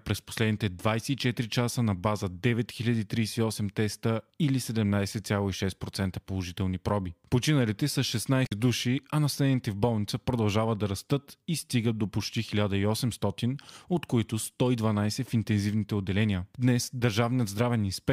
през последните 24 часа на база 9038 теста или 17,6% положителни проби. Починалите са 16 души, а населените в болница продължават да растат и стигат до почти 1800, от които 112 в интензивните отделения. Днес държавният здравен